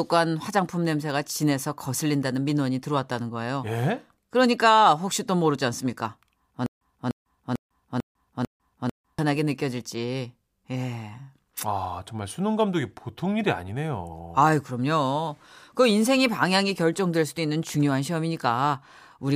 감독관 화장품 냄새가 진해서 거슬린다는 민원이 들어왔다는 거예요. 예? 그러니까 혹시 또 모르지 않습니까? 어, 불편하게 느껴질지. 예. 아, 정말 수능 감독이 보통 일이 아니네요. 아이, 그럼요. 그인생이 방향이 결정될 수도 있는 중요한 시험이니까 우리가